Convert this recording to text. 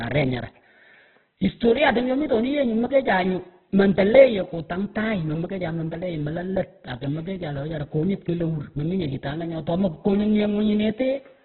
areh nyara historiatin chomitoniyeh nyuh mandelea milah lat akemekechah lah wechara konyit kigh lewur maminyeh aitangah nyoh tomatkonyitnyeh ngunyineteh